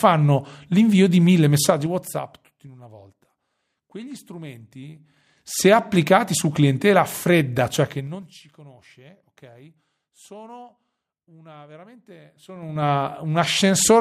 fanno l'invio di mille messaggi WhatsApp tutti in una volta. Quegli strumenti, se applicati su clientela fredda, cioè che non ci conosce, ok, sono una, veramente sono una, un ascensore